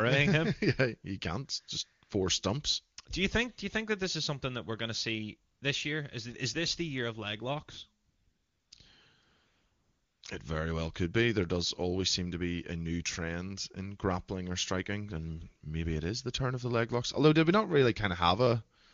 him. yeah, you can't. Just four stumps. Do you think? Do you think that this is something that we're going to see this year? Is is this the year of leg locks? It very well could be. There does always seem to be a new trend in grappling or striking, and maybe it is the turn of the leg locks. Although did we not really kind of have a